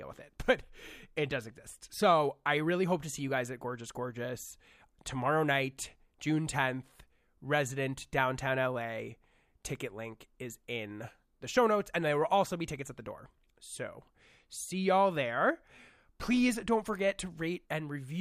with it. But it does exist. So I really hope to see you guys at Gorgeous Gorgeous tomorrow night, June 10th resident downtown LA ticket link is in the show notes, and there will also be tickets at the door. So, see y'all there. Please don't forget to rate and